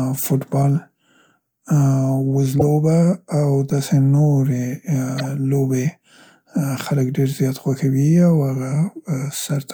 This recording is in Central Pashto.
فوټبال، ا، وزلوبه او داسې نورې لوبې خلک ډیر زیات خوښوي او هغه سرته